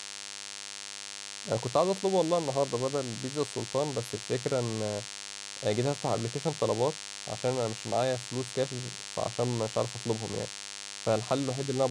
انا كنت عايز اطلبه والله النهارده بدل بيتزا السلطان بس الفكره ان آه، جيت افتح ابلكيشن طلبات عشان انا مش معايا فلوس كاش فعشان مش عارف اطلبهم يعني فالحل الوحيد اللي انا